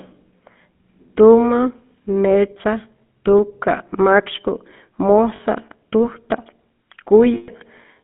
Tumä metza tuka’ maksyku’ mojsa’ tujta’ kuya’